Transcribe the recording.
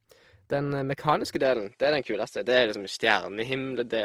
Den mekaniske delen, det er den kuleste, det er liksom stjernehimmel-delen.